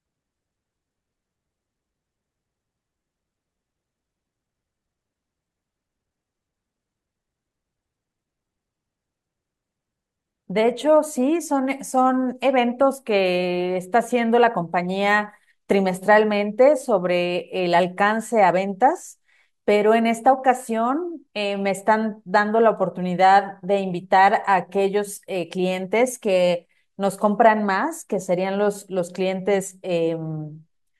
De hecho, sí, son, eh, son eventos que está haciendo la compañía trimestralmente sobre el alcance a ventas, pero en esta ocasión eh, me están dando la oportunidad de invitar a aquellos eh, clientes que nos compran más, que serían los, los clientes em,